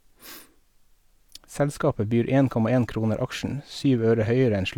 Selskapet byr 1,1 kroner aksjen, syv øre høyere enn